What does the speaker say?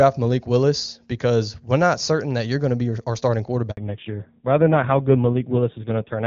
draft Malik Willis because we're not certain that you're going to be our starting quarterback next year. Rather not how good Malik Willis is going to turn